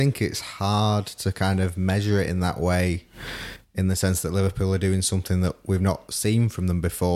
think it's hard to kind of measure it in that way, in the sense that Liverpool are doing something that we've not seen from them before.